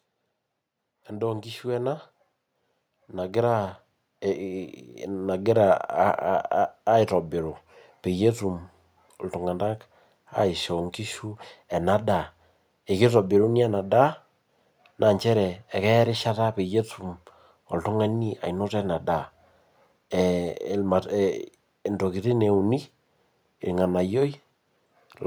Endaa onkishu enab nagira aa aitobiru peyieu etum ltunganak aisho nkishu enadaa, ekitobiruni ena ndaa na nchere keya erishata tenepuoi oltungani ainoto enadaa ntokitin euni, irnganayio